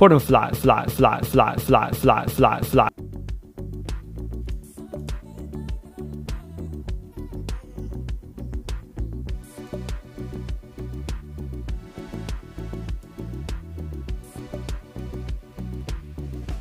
important flag.